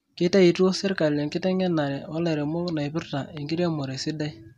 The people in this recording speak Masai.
Keitayito serkali enkitengena olairemok naipirta enkiremore sidai